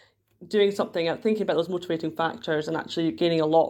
doing something and thinking about those motivating factors and actually gaining a lot